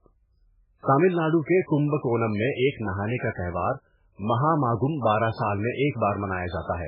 تامل ناڈو کے کمباکونم میں ایک نہانے کا تہوار مہاماگم بارہ سال میں ایک بار منایا جاتا ہے۔